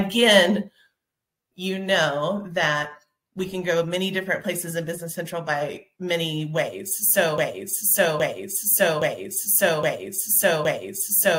Again, you know that we can go many different places in Business Central by many ways. So